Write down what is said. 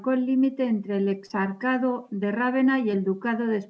el límite entre el Exarcado de Rávena y el Ducado de